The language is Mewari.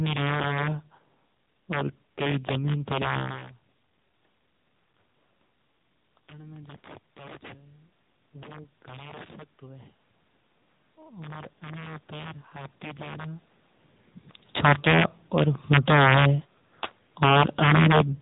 में रेव वाला हवे और कई जमिन पर रेव वाला